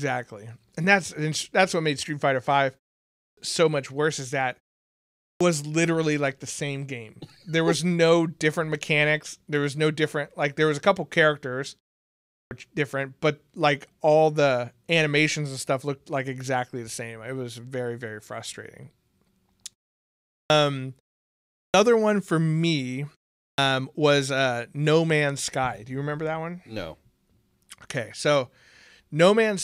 exactly, and that's that's what made Street Fighter Five so much worse is that was literally like the same game. There was no different mechanics. There was no different like there was a couple characters that were different, but like all the animations and stuff looked like exactly the same. It was very very frustrating. Um, another one for me um, was uh, No Man's Sky. Do you remember that one? No. Okay, so No Man's